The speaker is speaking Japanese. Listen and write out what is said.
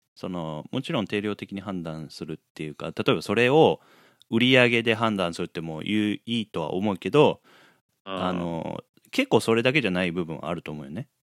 そのもちろん定量的に判断するっていうか例えばそれを売り上げで判断するってもいいとは思うけど、あの結構それだけじゃない部分あると思うよね。